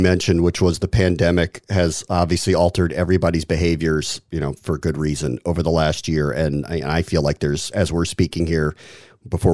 mentioned, which was the pandemic has obviously altered everybody's behaviors, you know, for good reason over the last year. And I, I feel like there's, as we're speaking here, before